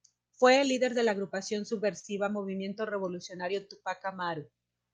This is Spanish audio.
Fue el líder de la agrupación subversiva Movimiento Revolucionario Túpac Amaru.